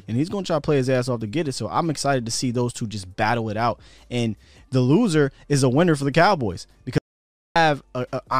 and he's going to try to play his ass off to get it. So I'm excited to see those two just battle it out and the loser is a winner for the Cowboys because have a, a